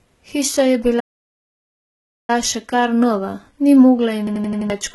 Hiša je bila še kar nova, ni mogla več